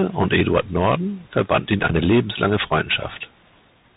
und Eduard Norden verband ihn eine lebenslange Freundschaft.